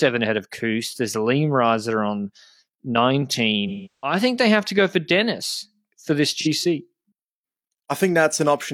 ahead of Kuss. There's Liam Riser on 19. I think they have to go for Dennis for this GC. I think that's an option